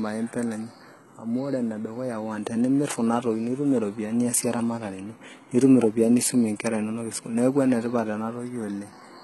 irmaembe enenye amu ore enedukuya tenimirr kuna tokitin nitum iropiyiani niasie eramatare ino nitum iropiyiani nisumie nkera inonok esukuul neeku enetipat ena toki oleng'